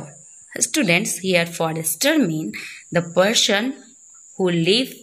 Students, here forester mean the person who live